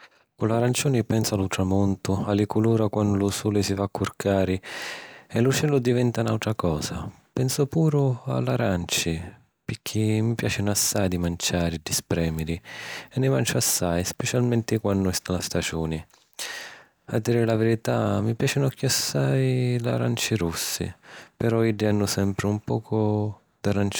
Cu l’aranciuni pensu a lu tramuntu, a li culura quannu lu suli si va a curcari e lu celu diventa n’àutra cosa. Pensu puru a l’aranci, picchì mi piàcinu assai di manciari e di sprèmiri, e nni manciu assai, spicialmenti quannu è la staciuni. A diri la verità, mi piàcinu chiù assai l’aranci russi, però iddi hannu sempri un pocu d’aranciuni